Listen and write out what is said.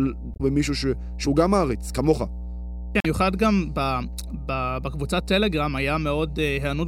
במישהו ש, שהוא גם מעריץ, כמוך. כן, במיוחד גם ב, ב, בקבוצת טלגרם היה מאוד uh, היענות